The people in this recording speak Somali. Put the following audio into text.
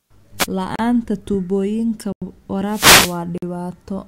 La'aanta tuubooyinka waraabka waa dhibaato.